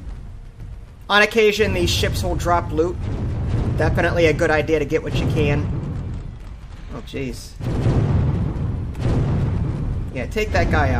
On occasion, these ships will drop loot. Definitely a good idea to get what you can. Oh, jeez. Yeah, take that guy